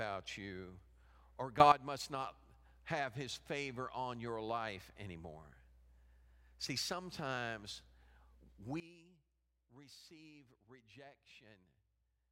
about you, or God must not have his favor on your life anymore. See, sometimes we receive rejection